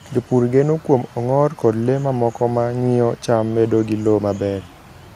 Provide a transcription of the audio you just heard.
Jopur geno kuom ong'or koda le mamoko ma miyo cham bedo gi lowo maber.